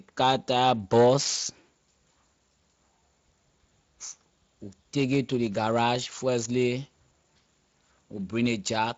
car tyre bust we take it to ley garage firstly we bring ley jack